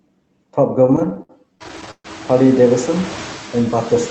Top Gourmet Harley Davidson and Butter